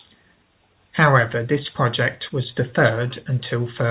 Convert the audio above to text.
However this project was deferred until further